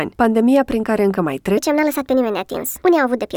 ani. Pandemia prin care încă mai trecem n-a lăsat pe nimeni neatins. Unii au avut de